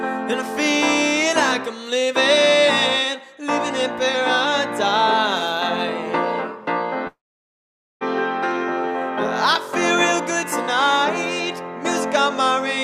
And I feel like I'm living, living in paradise.